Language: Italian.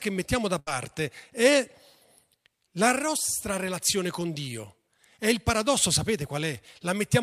che mettiamo da parte è la nostra relazione con Dio. E il paradosso, sapete qual è? La mettiamo